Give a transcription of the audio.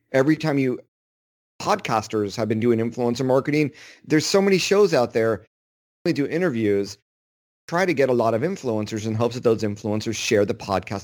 every time you, podcasters have been doing influencer marketing. There's so many shows out there only do interviews try to get a lot of influencers in hopes that those influencers share the podcast